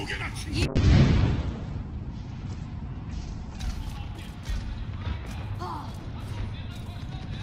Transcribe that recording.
나친구